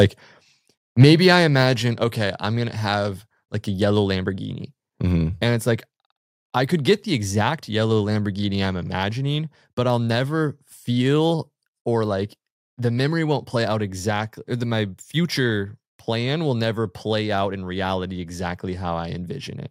like maybe I imagine okay, I'm going to have like a yellow Lamborghini. Mm-hmm. And it's like I could get the exact yellow Lamborghini I'm imagining, but I'll never feel or like the memory won't play out exactly the, my future plan will never play out in reality exactly how i envision it